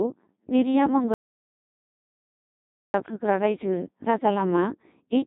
नेरियामंगलम, नांजाब होग्रा रायजो राजालामा